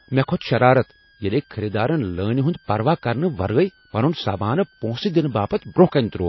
مےٚ کھوٚت شرارت ییٚلہِ أکۍ خریدارن لٲنہ ہُند پروا کرنہٕ ورٲے پنن سامانہٕ پۄنسہٕ دنہٕ باپت برٛۄنٛہہ کنہ تروو۔